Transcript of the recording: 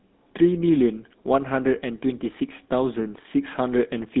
three million One Hundred and twenty six thousand six hundred and